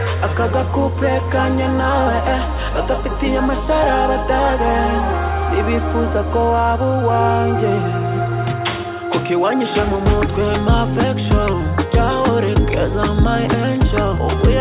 nashakaga kupurekanya nawe eh. bagafitiye amashara abatare ntibifuza ko waba uwanjye kuko iwanyishe mu mutwe mafekishoni cyahorekeza my angel, uvuye